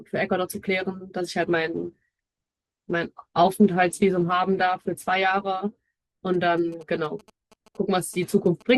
für Ecuador zu klären, dass ich halt mein mein Aufenthaltsvisum haben da für zwei Jahre und dann, genau, gucken, was die Zukunft bringt.